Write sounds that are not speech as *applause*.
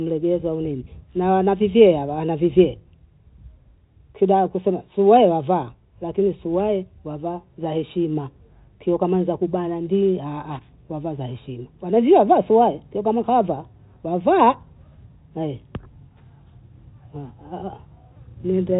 mlegezo aulini na wamavivie hawa na vivie, *hesitation* kida kusema suruae wavaa za heshima, kiwa kama ni za kubana ndii *hesitation* wavaa za heshima, wanavyua vaa suruae kiwakamkava wavaa